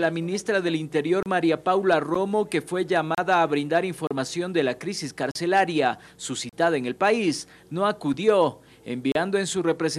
la ministra del Interior, María Paula Romo, que fue llamada a brindar información de la crisis carcelaria suscitada en el país, no acudió enviando en su